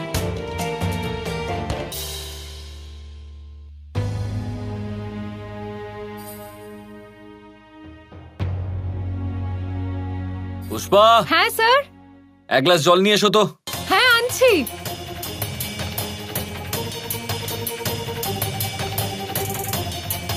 পুষ্পা হ্যাঁ স্যার এক গ্লাস জল নিয়ে এসো তো হ্যাঁ আনছি